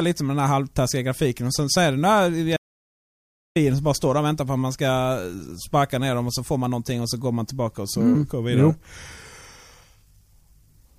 lite med den här halvtaskiga grafiken och sen så är det den fienden som bara står där och väntar på att man ska sparka ner dem och så får man någonting och så går man tillbaka och så mm. går vidare. Jo.